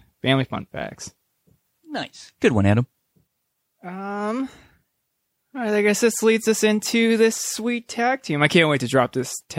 Family fun facts. Nice, good one, Adam. Um, all right, I guess this leads us into this sweet tag team. I can't wait to drop this